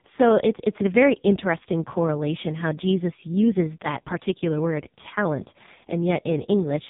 So it's it's a very interesting correlation how Jesus uses that particular word talent and yet in English